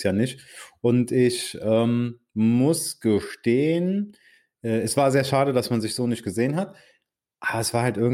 Jahr nicht. Und ich ähm, muss gestehen, äh, es war sehr schade, dass man sich so nicht gesehen hat. Aber es war halt